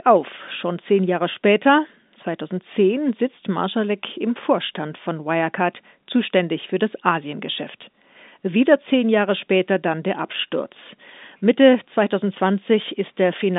bergauf. Schon zehn Jahre später, 2010, sitzt Marschalek im Vorstand von Wirecard, zuständig für das Asiengeschäft. Wieder zehn Jahre später dann der Absturz. Mitte 2020 ist der